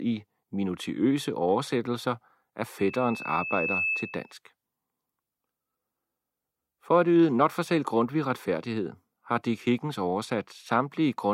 i minutiøse oversættelser af fætterens arbejder til dansk. For at yde not for sale Grundtvig retfærdighed, har Dick Higgins oversat samtlige